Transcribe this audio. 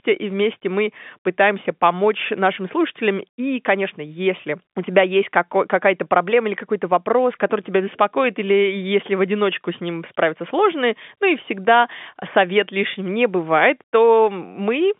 и вместе мы пытаемся помочь нашим слушателям. И, конечно, если у тебя есть какая-то проблема или какой-то вопрос, который тебя беспокоит, или если в одиночку с ним справиться сложно, ну и всегда совет лишним не бывает, то мы,